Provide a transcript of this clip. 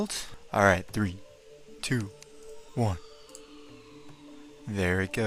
Alright, three, two, one. There it